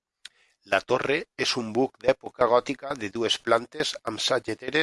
La torre és un buc d'època gòtica de dues plantes amb sageteres